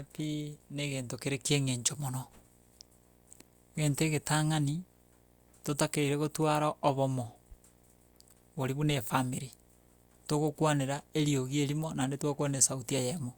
pi, na egento kere kia eng'encho mono. Egento egetang'ani, totakeire gotwara obomo oria buna efamiri togokwanera eriogi erimo naende twakwana na esauti eyemo.